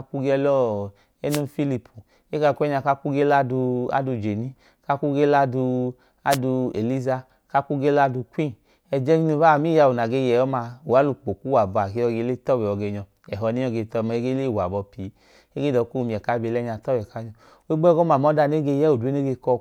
kwu ge lọọ ẹnu philipu, eka kwẹnya w ka kwu gel’adu janny, ka kwu gel’adu eliza, ka kwu gel’ adu queen. Ẹjẹnjinu baa amiyau na ge ye oma, uwa lukpokwu vouọ abọ akei yọ ge nyo. Ẹhọ ne yọi ge tụọ ọma egee leyi wiọ abọ pii. Egee dọọ ko mie ka be lenye tọwẹ kanyo. Ohigẹegọma a mọda nege ya odre nege kọ